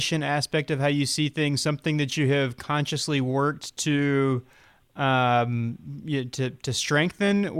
aspect of how you see things something that you have consciously worked to um, you know, to to strengthen, or